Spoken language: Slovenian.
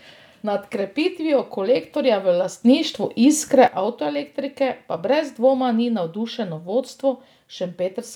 Nad krepitvijo Kolektorja v lastništvu Iskre Avtoelektrike pa brez dvoma ni navdušeno vodstvo šempetrske